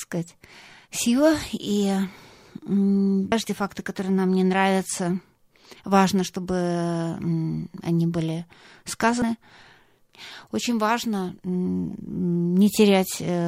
сказать, сила, и даже те факты, которые нам не нравятся, важно, чтобы они были сказаны. Очень важно не терять э,